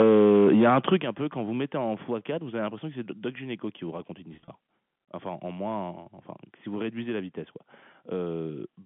il y a un truc un peu quand vous mettez en x4, vous avez l'impression que c'est Doc Juneko qui vous raconte une histoire. Enfin, en moins, enfin, si vous réduisez la vitesse, quoi. Euh,